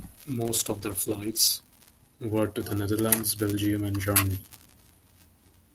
Most of their flights were to the Netherlands, Belgium and Germany.